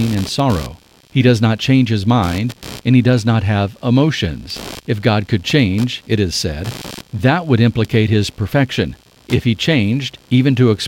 and sorrow. He does not change his mind, and he does not have emotions. If God could change, it is said, that would implicate his perfection. If he changed, even to